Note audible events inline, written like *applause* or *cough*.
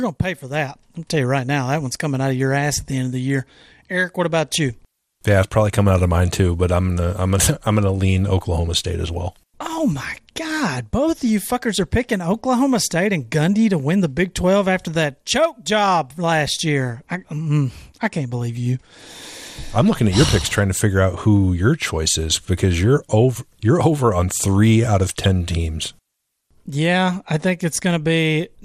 going to pay for that. I'm tell you right now, that one's coming out of your ass at the end of the year. Eric, what about you? Yeah, it's probably coming out of mine too, but I'm gonna I'm gonna *laughs* I'm gonna lean Oklahoma State as well. Oh my God! Both of you fuckers are picking Oklahoma State and Gundy to win the Big Twelve after that choke job last year. I mm, I can't believe you. I'm looking at your picks, trying to figure out who your choice is because you're over you're over on three out of ten teams. Yeah, I think it's going to be